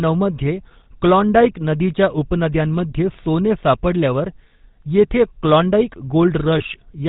मध्ये क्लॉन्डाइक नदीच्या उपनद्यांमध्ये सोने सापडल्यावर येथे क्लॉन्डाइक गोल्ड रश